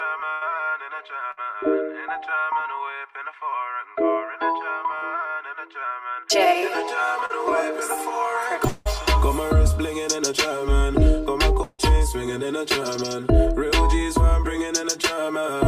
German, in a German. In a German, a whip in a foreign car. In a German, in a German. J. In a German, a whip in a foreign Got my wrist blinging in a German. Got my gold chain swinging in a German. Real G's fam bringing in a German.